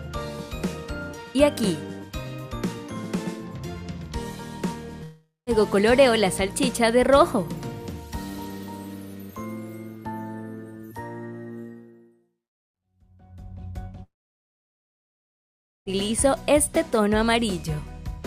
Y aquí. Luego coloreo la salchicha de rojo. utilizo este tono amarillo.